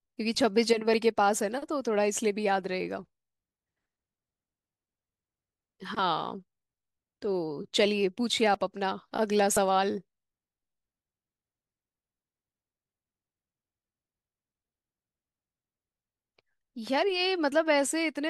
क्योंकि छब्बीस जनवरी के पास है ना तो थोड़ा इसलिए भी याद रहेगा हाँ तो चलिए पूछिए आप अपना अगला सवाल यार ये मतलब ऐसे इतने